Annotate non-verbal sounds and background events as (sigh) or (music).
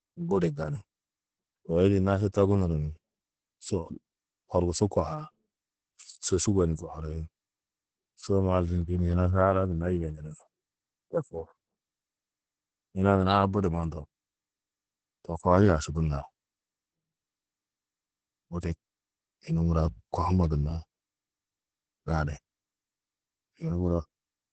budi gali. Toi di nasu to gunuru ni su horkusu kohaar. Su sûgo ni kohuri, su mazu njî ni yina nurã gunna yibeniri to koo. Yina nuraã budi mundu, to koo. (unintelligible) Gudi yunu muro kohumo gunna gali. Yunu muro